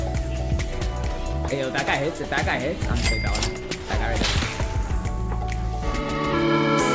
Yo, that guy hits. If that guy hits, I'm straight down. That guy right